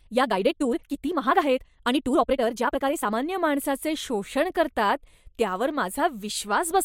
या guided tour किती महाग आहेत आणि टूर ऑपरेटर ज्या प्रकारे सामान्य माणसाचे शोषण करतात त्यावर माझा विश्वास